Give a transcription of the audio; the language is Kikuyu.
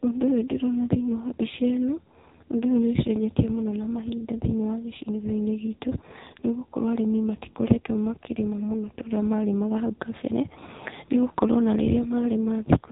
Ũndũ ũyũ ndĩrona thĩiniĩ wa mbica ĩno, ũndũ ũyũ nĩ ũcenjetie mũno na mahinda thĩiniĩ wa gĩcigo-inĩ gitũ, nĩ gũkorwo arĩmi matikoretwo makĩrĩma mũno ta ũrĩa marĩmaga hau kabere. Nĩ gũkorwo ona rĩrĩa marĩma thikũ